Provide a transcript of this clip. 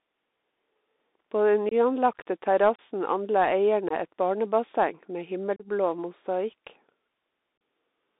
På den nyanlagte terrassen anla eierne et barnebasseng med himmelblå mosaikk.